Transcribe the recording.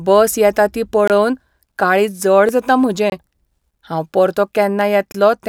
बस येता ती पळोवन काळीज जड जाता म्हजें. हांव परतो केन्ना येतलो तें